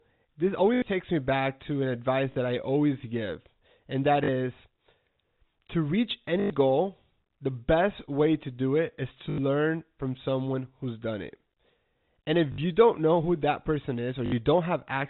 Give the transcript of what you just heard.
this always takes me back to an advice that I always give, and that is to reach any goal, the best way to do it is to learn from someone who's done it. And if you don't know who that person is or you don't have